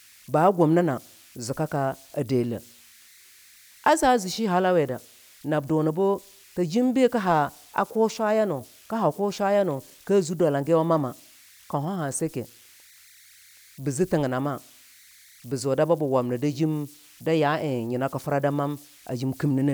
ba gumnina zikaka a deleh a zi shi halawado nab du ni buta jem bi ki ha a kusha ka ha kushaya kazi dwalangiwa mama kauhaha sake bi zi thinginanma bizu da babe wamni jim da ya en nyina ki fra da mani a jim kimdirene